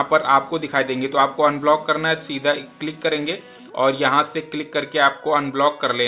पर आपको दिखाई देंगे तो आपको अनब्लॉक करना है सीधा क्लिक करेंगे और यहाँ से क्लिक करके आपको अनब्लॉक कर लेना